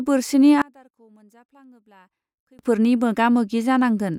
बोरसिनि आदारखौ मोनजा फ्लाङोब्ला खैफोरनि मोगा मोगि जानांगोन.